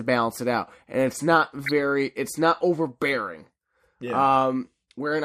balance it out. And it's not very, it's not overbearing. Yeah. Um, where an